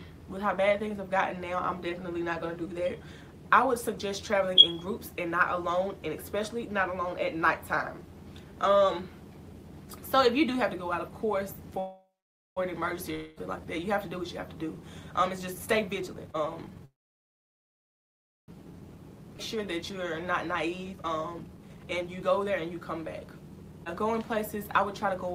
with how bad things have gotten now, I'm definitely not gonna do that. I would suggest traveling in groups and not alone, and especially not alone at nighttime. Um, so if you do have to go out, of course, for an emergency something like that, you have to do what you have to do. Um, it's just stay vigilant. Um, sure that you're not naive um, and you go there and you come back. Uh, going places, I would try to go